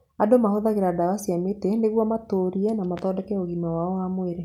Andũ mahũthagĩra ndawa cia mĩtĩ nĩguo matũrie na mathondeke ũgima wao wa mwĩrĩ.